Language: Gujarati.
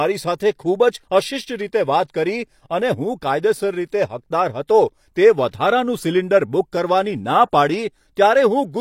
મારી સાથે ખૂબ જ અશિષ્ટ રીતે વાત કરી અને હું કાયદેસર રીતે હકદાર હતો તે વધારાનું સિલિન્ડર બુક કરવાની ના પાડી ત્યારે હું